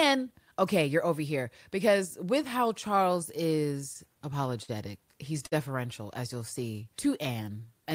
Anne, okay, you're over here. Because with how Charles is apologetic, he's deferential, as you'll see, to Anne and